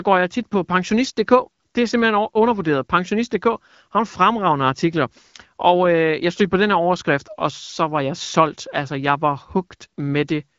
går jeg tit på pensionist.dk. Det er simpelthen undervurderet. Pensionist.dk har en fremragende artikler. Og øh, jeg stod på den her overskrift, og så var jeg solgt. Altså, jeg var hugt med det